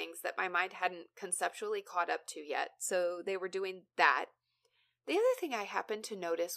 that my mind hadn't conceptually caught up to yet. So they were doing that. The other thing I happened to notice